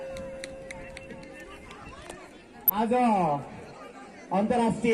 आज अन्तर्राष्ट्रिय